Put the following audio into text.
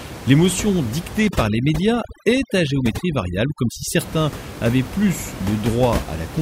L'émotion dictée par les médias est à géométrie variable, comme si certains avaient plus le droit à la